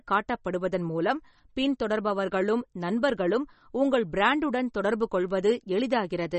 காட்டப்படுவதன் மூலம் பின்தொடர்பவர்களும் நண்பர்களும் உங்கள் பிராண்டுடன் தொடர்புகொள்வது எளிதாகிறது.